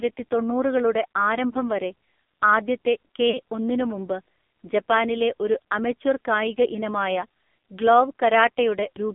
ആയിരത്തിതൊള്ളായിരത്തിതൊണ്ണൂറുകളുടെ ആരംഭം വരെ, ആദ്യത്തെ കെ ഒന്നിനു മുമ്പ്, ജപ്പാനിലെ ഒരു അമച്വർ കായിക ഇനമായ ഗ്ലോവ് കരാട്ടെയുടെ